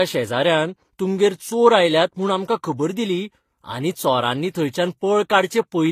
शेजाऱ्यान तुमगेर चोर आयल्यात म्हूण आमकां खबर दिली आनी चोरांनी थंयच्यान पळ काडचें